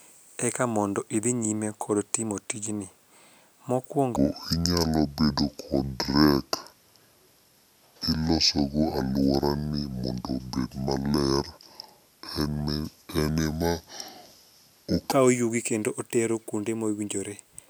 eka mondo idhi nyime kod timo tijni ,mokuongo inyalo bedo kog reck iloso go aluorani mondo obed maler en ema okawo yugi kendo otero kuonde ma owinjore